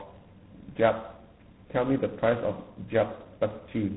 Japchae